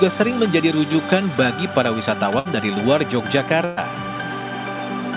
sering menjadi rujukan bagi para wisatawan dari luar Yogyakarta.